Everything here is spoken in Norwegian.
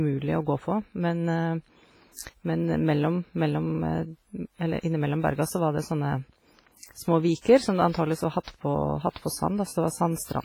umulig å gå på, men men mellom mellom eller innimellom berga så var det sånne små viker som det antageligvis var hatt på hatt på sand, da, så det var sandstrand.